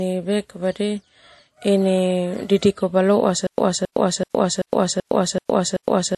didiku baloas sa